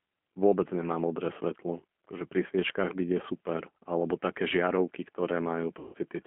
vôbec nemá modré svetlo. Akože pri sviečkách byť je super. Alebo také žiarovky, ktoré majú proste tie